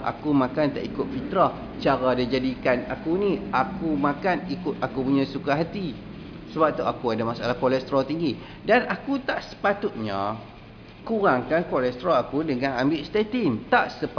aku makan tak ikut fitrah cara dia jadikan aku ni aku makan ikut aku punya suka hati sebab tu aku ada masalah kolesterol tinggi dan aku tak sepatutnya kurangkan kolesterol aku dengan ambil statin. Tak